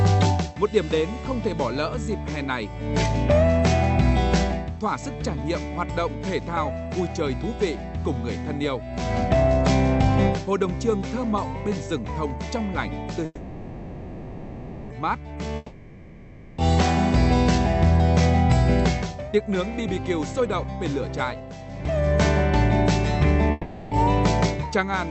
Một điểm đến không thể bỏ lỡ dịp hè này. Thỏa sức trải nghiệm hoạt động thể thao, vui chơi thú vị cùng người thân yêu. Hồ Đồng Trương thơ mộng bên rừng thông trong lành, tươi mát. Tiệc nướng BBQ sôi động bên lửa trại. Trang An